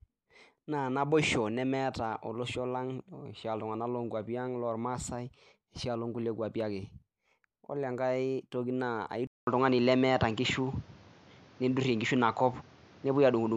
naboisho nemetaa iltung'ana loo nkwapii ang ore enkae toki naa etum oltung'ani lemeeta enkishu nidurie enakop nepuoi adungudung